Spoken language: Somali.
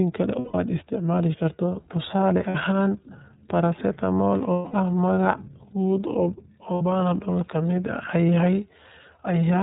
kale aad isticmaali karto. Tusaale ahaan, Paracetamol ah magac guud oo Panadol ka mid yahay ayaa